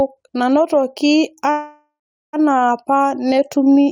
nanotoki anaapa netumi